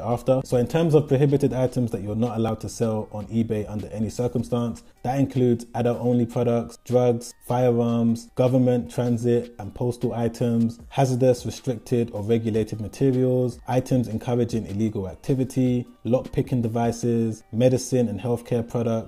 after. So in terms of prohibited items that you're not allowed to sell on eBay under any circumstance, that includes adult only products, drugs, firearms, government, transit and postal items, hazardous, restricted or regulated materials, items encouraging illegal activity, lock picking devices, medicine and healthcare products,